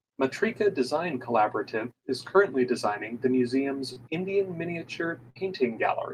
Matrika Design Collaborative is currently designing the museum's Indian miniature painting gallery.